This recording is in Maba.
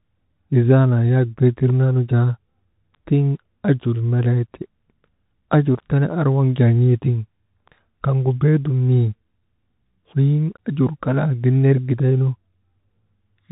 izaanaa yak beetir naanu jaa tiŋ ajur meleeti, ajur tene ar waŋ jaa n̰ee tiŋ kaŋgu beedum mii weyiŋ ajur kalaagin ner gidaynu